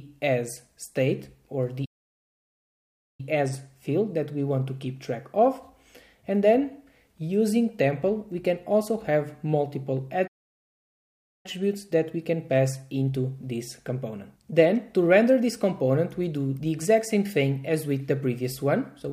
as state or the as field that we want to keep track of. And then using templ, we can also have multiple attributes that we can pass into this component. Then to render this component, we do the exact same thing as with the previous one. So